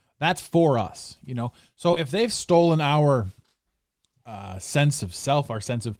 that's for us, you know. So if they've stolen our uh, sense of self, our sense of